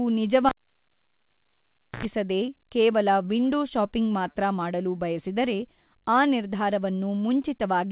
ನಿಜವಾಗಿಯೂ ಖರೀದಿಸದೇ ಕೇವಲ window shopping ಮಾತ್ರ ಮಾಡಲು ಬಯಸಿದರೆ ಆ ನಿರ್ಧಾರವನ್ನು ಮುಂಚಿತವಾಗಿ